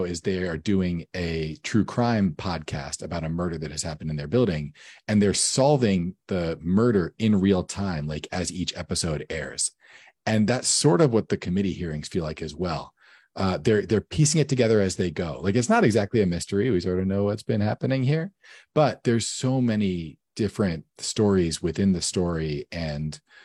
is they are doing a true crime podcast about a murder that has happened in their building, and they're solving the murder in real time, like as each episode airs. And that's sort of what the committee hearings feel like as well uh, they're they're piecing it together as they go. Like it's not exactly a mystery. We sort of know what's been happening here, but there's so many different stories within the story and